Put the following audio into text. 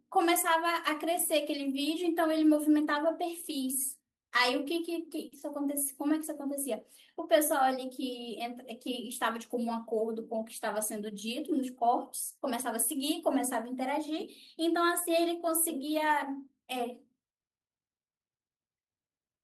começava a crescer aquele vídeo, então ele movimentava perfis. Aí o que que, que isso acontecia? Como é que isso acontecia? O pessoal ali que, entra- que estava de comum acordo com o que estava sendo dito nos cortes, começava a seguir, começava a interagir. Então assim ele conseguia é,